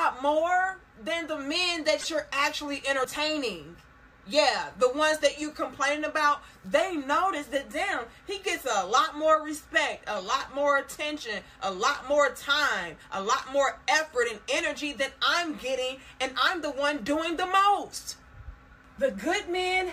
lot more than the men that you're actually entertaining. Yeah, the ones that you complain about, they notice that damn, he gets a lot more respect, a lot more attention, a lot more time, a lot more effort and energy than I'm getting, and I'm the one doing the most. The good men